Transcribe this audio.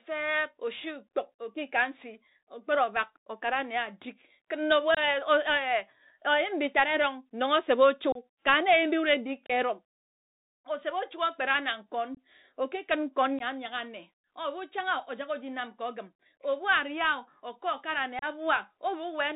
feb osui kpuk oki ka nsi okpere akara anne adik kin wae eh oyim bitad erong nong osep ochu ka yin eyim mbi wud edik erom osep ochu okpera na nkon okikun nkon nyi anyae anne or ebu chang õ ojak ojinam kor ogim rbu areh õ okor akare anne abua obu wae